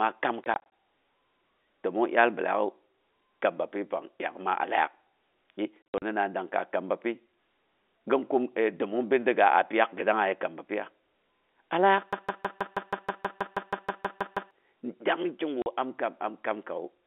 ma kamka təmong dyal bi laaku, kam bapyi pang dyaak'a ma alaak i to nina dangka kam bapyi? Gɨn kum dimung bindiga a pyiyaak gi dangnga ye kam bapyiya? Alaak, dang kigu am kam am kamkawu